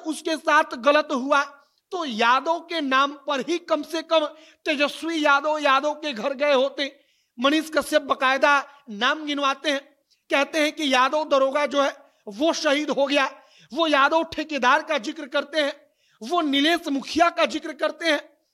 उसके साथ गलत हुआ तो यादव के नाम पर ही कम से कम तेजस्वी यादव यादव के घर गए होते मनीष कश्यप बकायदा नाम गिनवाते हैं कहते हैं कि यादव दरोगा जो है वो शहीद हो गया वो यादव ठेकेदार का जिक्र करते हैं वो नीलेष मुखिया का जिक्र करते हैं